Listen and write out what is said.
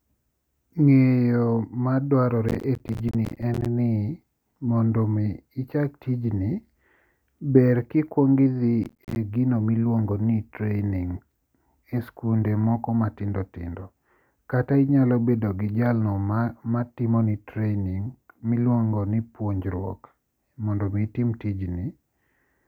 Ng'eyo madwarore e tijni en ni mondo mi ichak tijni ber ka ikuongo dhi e gino miluongo ni training e sikunde moko matindo tindo kata inyalo bedo gi jalno matimoni training miluongo ni puonjruok mondo mi itim tijni.